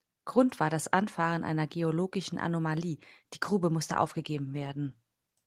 Grund war das Anfahren einer geologischen Anomalie, die Grube musste aufgegeben werden.